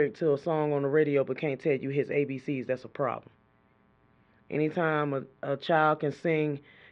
to a song on the radio but can't tell you his ABCs, that's a problem. Anytime a, a child can sing